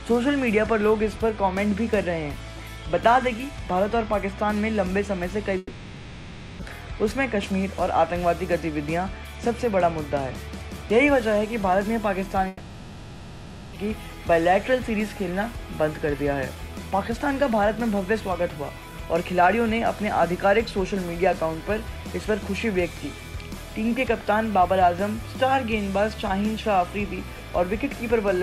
social media पर लोग इस पर कमेंट भी कर रहे हैं बता दें कि भारत और पाकिस्तान में लंबे समय से कई उसमें कश्मीर और आतंकवादी गतिविधियां सबसे बड़ा मुद्दा है यही वजह है कि भारत ने पाकिस्तान की बायलैटरल सीरीज खेलना बंद कर दिया है पाकिस्तान का भारत में भव्य स्वागत हुआ और खिलाड़ियों ने अपने आधिकारिक सोशल मीडिया अकाउंट पर इस पर खुशी व्यक्त की टीम के कप्तान बाबर आजम स्टार गेंदबाज शाहीन शाह आफरीदी और विकेट कीपर